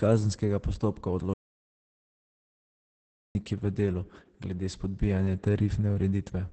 kazenskega postopka odloči sodniki v delu glede spodbijanja tarifne ureditve.